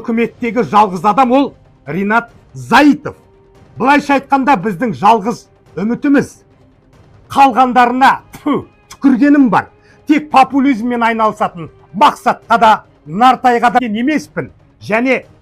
үкіметтегі жалғыз адам ол ринат заитов былайша айтқанда біздің жалғыз үмітіміз қалғандарына тфу түкіргенім бар тек популизммен айналысатын мақсатқа да нартайға сенген емеспін және